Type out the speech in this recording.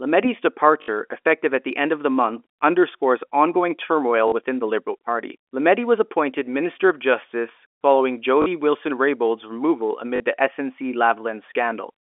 Lametti's departure, effective at the end of the month, underscores ongoing turmoil within the Liberal Party. Lametti was appointed Minister of Justice following Jody Wilson-Raybould's removal amid the SNC-Lavalin scandal.